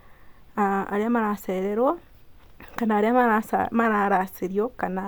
arĩa maracererwo kana arĩa mararacĩrio kana